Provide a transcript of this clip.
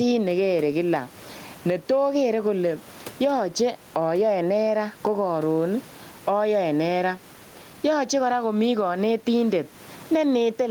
nekere kila netokere kole yoche oyoe nee raa ko koron ii oyoe nee raa yoche kora komi konetindet nenete